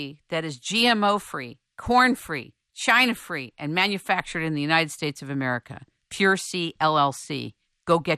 that is GMO free, corn free, China free, and manufactured in the United States of America. Pure C LLC. Go get